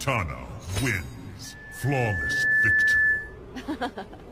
Kitana wins. Flawless victory.